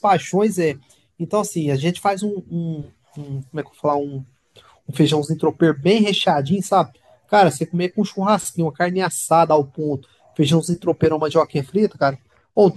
paixões é. Então, assim, a gente faz um, um, um- como é que eu vou falar? Um um feijãozinho tropeiro bem recheadinho, sabe? Cara, você comer com um churrasquinho, uma carne assada ao ponto, feijãozinho tropeiro, uma mandioquinha frita, cara, ou não